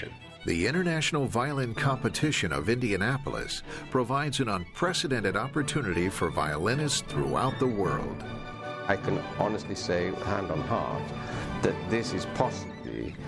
The International Violin Competition of Indianapolis provides an unprecedented opportunity for violinists throughout the world. I can honestly say, hand on heart, that this is possibly